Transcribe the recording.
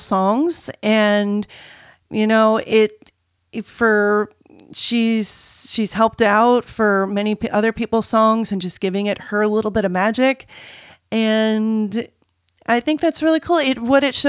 songs and you know, it, it for she's she's helped out for many p- other people's songs and just giving it her little bit of magic and I think that's really cool. It what it